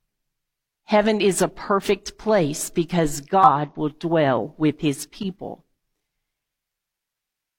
Heaven is a perfect place because God will dwell with his people.